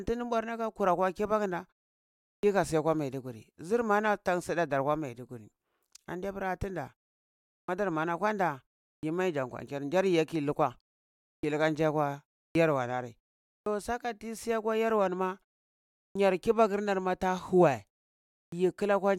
numbarna ka kurai akwa kibaku da tika siyakwa maiduguri zir mana tan sida dar kwa maiduguri ande pura, tunda madar mana kwanda, yima yi jan kwankir ngyar ye ki lukwa ki lika nji akwa yarwarari, to saka tiyi siyakwa yerwa nima yar kabakurna nima ta huuwəi yi kila kwa